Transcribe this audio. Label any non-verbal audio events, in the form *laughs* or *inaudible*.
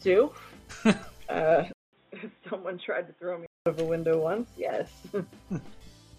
to. *laughs* uh, *laughs* someone tried to throw me out of a window once. Yes. *laughs*